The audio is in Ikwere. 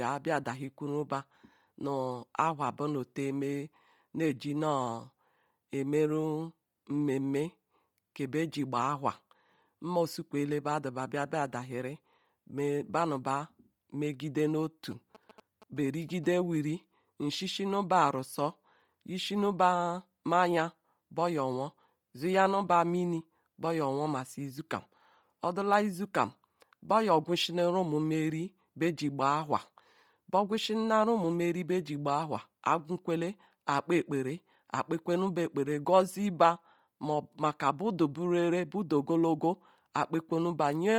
bla dam ku nube nu owha bem tumm beji noromeru nmemme kebe jigbe awha nmosukn uzbed ke ha be dohiri bamiba mgide ru ota arigide wiri nshie shie ba aru sor zum ba meye baryorhoo zayanuba rim beryorwo masi izikiyam odala izikam borgwuzmum rumum eri biaji abaw awha buglouzi nem rumim eri baji ggbaw awha agwukede alepe ekpere akpekwenu ba elepare goziba meka budu berere, bedu ogologo akpekwenuba